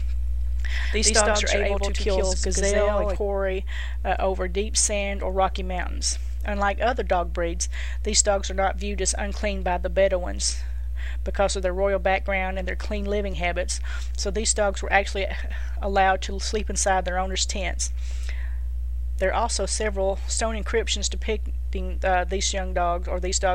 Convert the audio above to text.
These dogs are able to kill gazelle and quarry uh, over deep sand or rocky mountains. Unlike other dog breeds, these dogs are not viewed as unclean by the Bedouins because of their royal background and their clean living habits, so these dogs were actually uh, allowed to sleep inside their owners' tents. There are also several stone inscriptions depicting uh, these young dogs, or these dogs